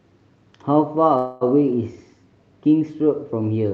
how far away is King's Road from here